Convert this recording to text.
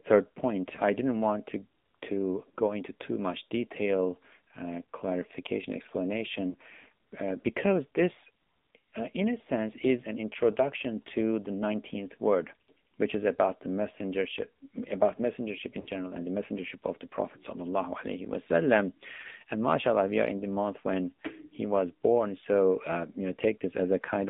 third point. I didn't want to to go into too much detail, uh, clarification, explanation, uh, because this, uh, in a sense, is an introduction to the 19th word, which is about the messengership about messengership in general and the messengership of the Prophet sallallahu alaihi wasallam. And mashallah, we are in the month when he was born, so uh, you know take this as a kind